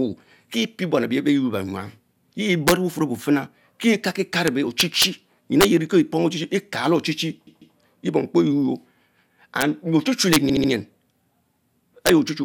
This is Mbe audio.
woch baie buon ebeye ben yurr yur bech yuan, yer borr leanfun ebne fing the exalki-kalo delvichive yevery kie pom Ochichie ekalo Ochichie teh pomkpo equor your ans Ochuchulenyin ehh